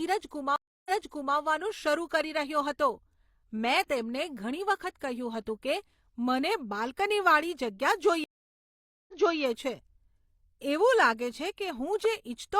ધીરજ ગુમાવવાનું શરૂ કરી રહ્યો હતો. મેં તેમને ઘણી વખત કહ્યું હતું કે મને બાલ્કનીવાળી જગ્યા જોઈએ છે. એવું લાગે છે કે હું જે ઇચ્છતો